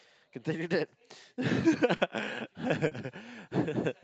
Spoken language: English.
I can tell you that